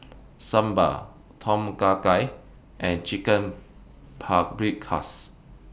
Sambar Tom Kha Gai and Chicken Paprikas